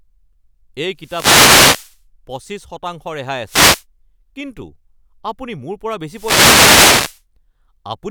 এই কিতাপখনত পঁচিশ শতাংশ ৰেহাই আছে কিন্তু আপুনি মোৰ পৰা বেছি পইচা লৈছে। আপুনি